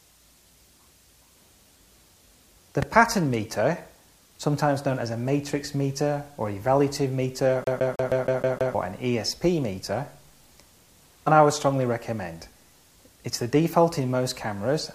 The pattern meter, sometimes known as a matrix meter or evaluative meter or an ESP meter, one I would strongly recommend. It's the default in most cameras